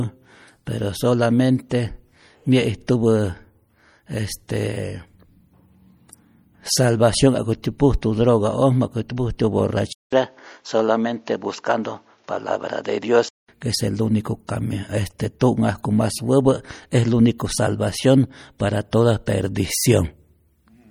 pero solamente nyä'ijtupä este salvacion ja'kutyä pujtu droga'ojmä, ja'kutyä pujtu borrachera, solamente buscando palabra de dios, que es el unico cami este tu'nhajku mas wäpä', es el unico salvacion para toda perdicionh.